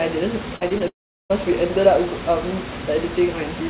I didn't I didn't because we ended up um editing I insist